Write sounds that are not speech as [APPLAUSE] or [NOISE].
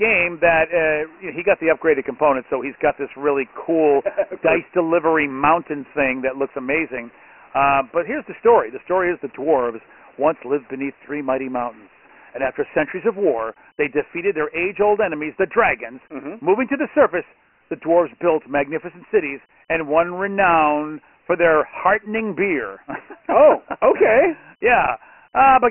game that he got the upgraded components. So he's got this really cool [LAUGHS] dice delivery mountain thing that looks amazing. but here's the story the story is the dwarves once lived beneath three mighty mountains. And after centuries of war, they defeated their age old enemies, the dragons. Mm-hmm. Moving to the surface, the dwarves built magnificent cities and won renown for their heartening beer. [LAUGHS] oh, okay. yeah. Uh, but